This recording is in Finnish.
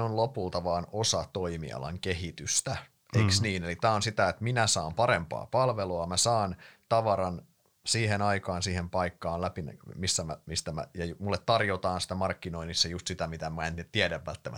on lopulta vaan osa toimialan kehitystä, eikö mm-hmm. niin? Eli tämä on sitä, että minä saan parempaa palvelua, mä saan tavaran siihen aikaan, siihen paikkaan läpi, missä mä, mistä mä, ja mulle tarjotaan sitä markkinoinnissa just sitä, mitä mä en tiedä välttämättä